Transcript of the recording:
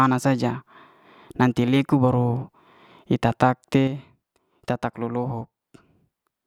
man'na saja nanti leku baru ita tak te, ita tak lo'lohok.